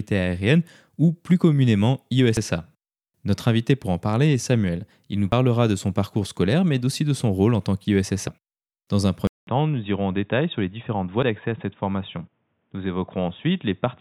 aérienne ou plus communément IESSA. Notre invité pour en parler est Samuel. Il nous parlera de son parcours scolaire mais aussi de son rôle en tant qu'IESSA. Dans un premier temps, nous irons en détail sur les différentes voies d'accès à cette formation. Nous évoquerons ensuite les